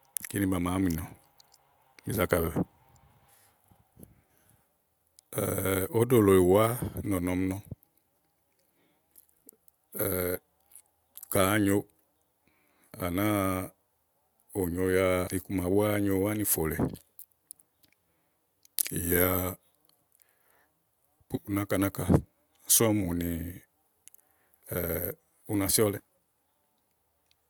ímɛ̀ à màá mi nɔ̀ɔ, bi zákà bɛ̀ɛɛ̀bɛ̀ɛ óɖò lèe ùwá nɔ̀nɔ ɔmi nɔ ka ànàáa nyo à nàáa ònyo ya ikuma búá a nyo ánìfo lèe, ì ya náka náka, úni sú ɔmi mù ni u na fíɔlɛ